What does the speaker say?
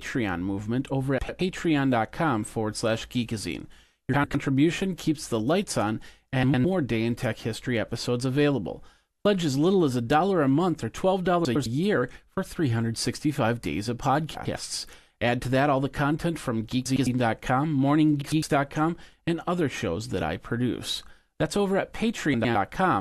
Patreon movement over at patreon.com forward slash geekazine. Your contribution keeps the lights on and more day in tech history episodes available. Pledge as little as a dollar a month or $12 a year for 365 days of podcasts. Add to that all the content from geekazine.com, morninggeeks.com, and other shows that I produce. That's over at patreon.com